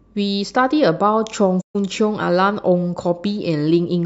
We studied about Choe Fook Cheong Alan Ong Koh Bee and Linn in